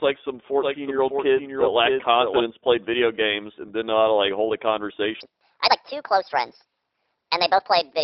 like some 14 year old kid that lacked confidence, played video games, and didn't know how to like hold a conversation. I had like two close friends, and they both played video